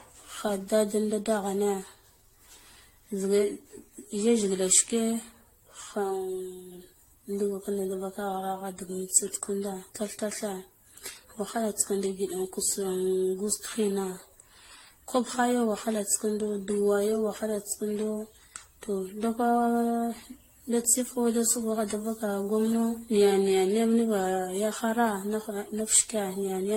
kha da dun daghana zige yajgila shike khan dugo kinda nda vaka kha ghirara dig mitse na tath tathe wanalats kindi ngida gwuza ti ghire kwaɓ khayo wahalata kinɗo du wayo wahalata kindo toh da tsifkho da vuka gomno niya niya niyam nniva ya khara nigh nik shike niya niya niya